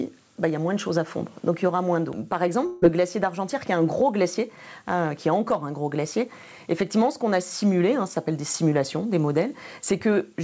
bah, il y a moins de choses à fondre, donc il y aura moins d'eau. Par exemple, le glacier d'Argentière, qui est un gros glacier, euh, qui est encore un gros glacier, effectivement, ce qu'on a simulé, hein, ça s'appelle des simulations, des modèles, c'est que